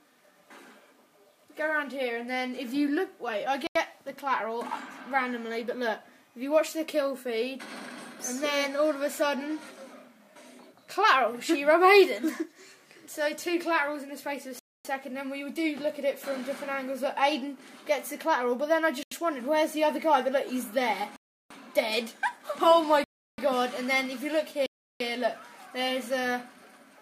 go around here, and then if you look, wait, I get the collateral randomly, but look, if you watch the kill feed, and then all of a sudden, collateral, she rub Aidan. so two collaterals in the space of a second. Then we do look at it from different angles. Look, Aidan gets the collateral, but then I just wondered where's the other guy. But look, he's there, dead. oh my god! And then if you look here, look, there's a.